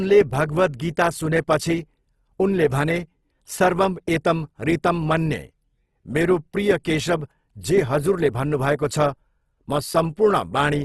भगवद गीता सुनेपछी उनले भने सर्वम् एतम् ऋतं मन्ये, मेरो प्रिय केशव जे हजुरले भन्नुभएको छ म सम्पूर्ण वाणी